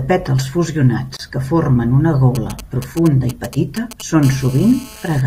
pètals fusionats que formen una gola profunda i petita, són sovint